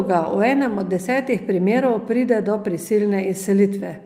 dolga v enem od desetih primerov pride do prisilne izselitve.